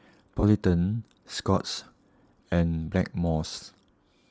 Polident Scott's and Blackmores